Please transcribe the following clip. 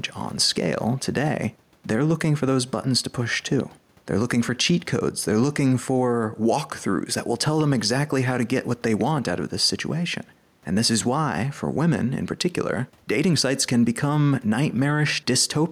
on scale today, they're looking for those buttons to push too. They're looking for cheat codes. They're looking for walkthroughs that will tell them exactly how to get what they want out of this situation. And this is why, for women in particular, dating sites can become nightmarish